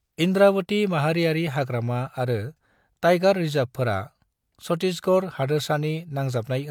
इंद्रावती माहारियारि हाग्रामा आरो टाइगर रिजर्वफोरा छत्तीसगढ़ हादोरसानि नांजाबनाय